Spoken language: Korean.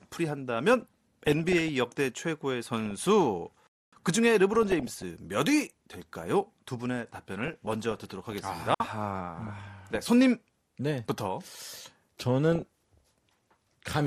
풀이한다면 NBA 역대 최고의 선수 그 중에 르브론 제임스 몇 위 될까요? 두 분의 답변을 먼저 듣도록 하겠습니다. 아하. 네 손님. 네. 부터 저는